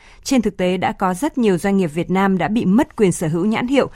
Trên thực tế đã có rất nhiều doanh nghiệp Việt Nam đã bị mất quyền sở hữu nhãn hiệu